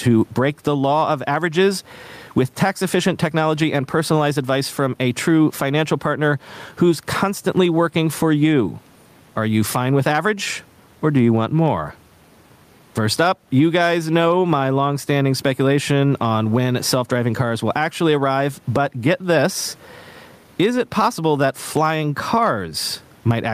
to break the law of averages with tax efficient technology and personalized advice from a true financial partner who's constantly working for you. Are you fine with average or do you want more? First up, you guys know my long standing speculation on when self driving cars will actually arrive, but get this. Is it possible that flying cars might